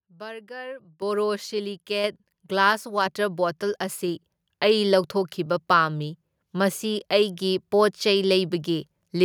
burger borosilicate glass water bottle ꯑꯁꯤ ꯑꯩ ꯂꯧꯊꯣꯛꯈꯤꯕ ꯄꯥꯝꯃꯤ, ꯃꯁꯤ ꯑꯩꯒꯤ ꯄꯣꯠꯆꯩ ꯂꯩꯕꯒꯤ